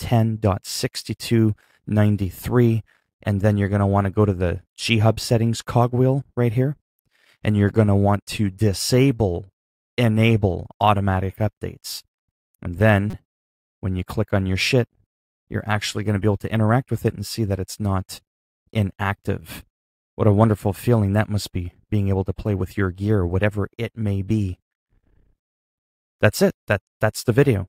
2020.10.6293. And then you're going to want to go to the G-Hub settings cogwheel right here. And you're going to want to disable enable automatic updates. And then when you click on your shit, you're actually going to be able to interact with it and see that it's not inactive. What a wonderful feeling that must be, being able to play with your gear, whatever it may be. That's it. That that's the video.